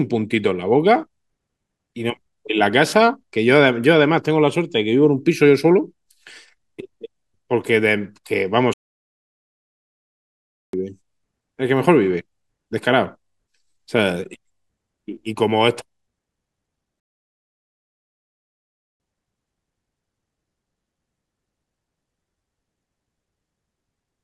un puntito en la boca y no, en la casa, que yo, adem- yo además tengo la suerte de que vivo en un piso yo solo, porque de, que, vamos, vive, el que mejor vive, descarado. O sea, y, y como esta.